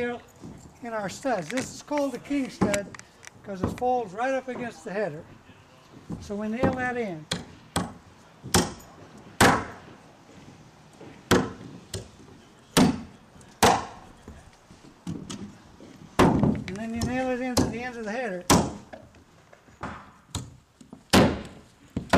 nail in our studs. This is called the king stud because it falls right up against the header. So we nail that in. nail it into the end of the header.